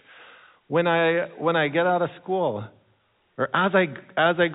when I when I get out of school or as I as I